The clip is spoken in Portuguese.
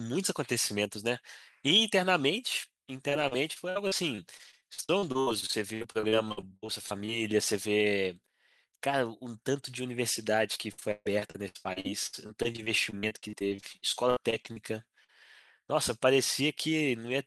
muitos acontecimentos, né? E internamente, internamente foi algo assim, estrondoso. Você vê o programa Bolsa Família, você vê Cara, um tanto de universidade que foi aberta nesse país, um tanto de investimento que teve, escola técnica. Nossa, parecia que não ia